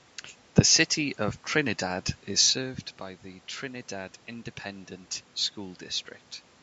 The City of Trinidad is served by the Trinidad Independent School District.